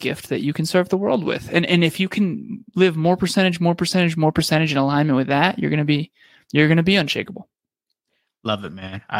gift that you can serve the world with and and if you can live more percentage more percentage more percentage in alignment with that you're gonna be you're gonna be unshakable love it man